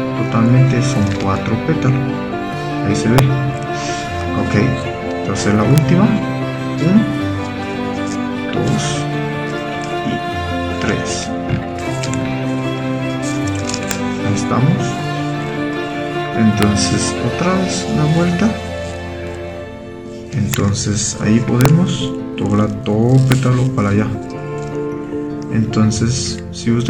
totalmente son cuatro pétalos ahí se ve Ok, entonces la última. 1 2 y 3 Ahí estamos. Entonces otra vez la vuelta. Entonces ahí podemos doblar todo pétalo para allá. Entonces, si usted